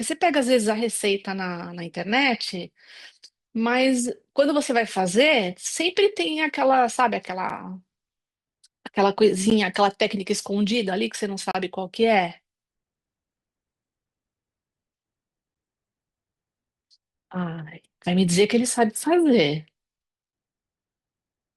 você pega às vezes a receita na, na internet, mas quando você vai fazer, sempre tem aquela, sabe, aquela, aquela coisinha, aquela técnica escondida ali que você não sabe qual que é. Ai, vai me dizer que ele sabe fazer.